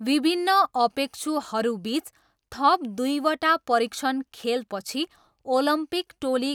विभिन्न अपेक्षुहरूबिच थप दुईवटा परीक्षण खेलपछि, ओलम्पिक टोली